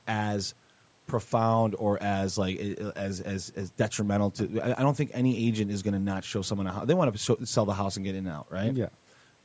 as profound or as like as as as detrimental to. I don't think any agent is going to not show someone a house. They want to sell the house and get in and out, right? Yeah